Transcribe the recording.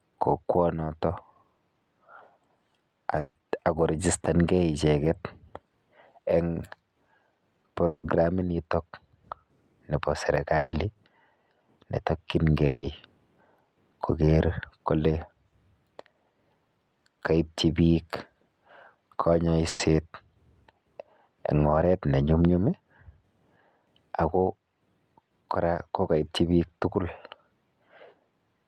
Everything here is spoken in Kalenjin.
kokwonoton, akorigistan gee icheget en programinitok nebo sergali netokyingen koger kole koibji biik konyoiset en oret neny'umny'um i ago kora ko koityi biik tugul